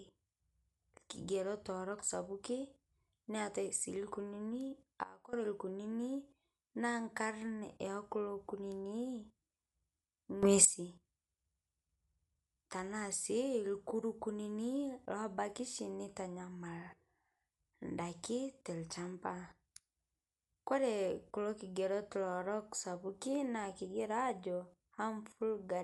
lkigeroto orook sapukii neetai sii lkunini, aa kore lkunini naa nkaarin e kuloo nkunini ng'uesi tana sii lkuruu kuninii loobaki shii neitanyamal ndaakin te lchambaa. Kore kuloo lkijeroot orook sapukii naa kegira ajoo Harmful